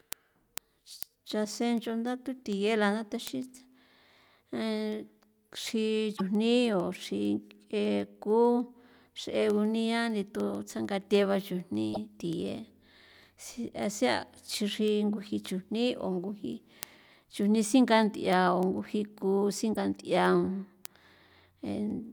Chasen chunda tu thiyela nda taxi chri chujni o chri ng'e ku x'e ngunia nditun tsagatheba chujni thiye si a se'a chu chri nguji chujni o nguji chujni singa nth'ia o nguji ku singa nth'ia e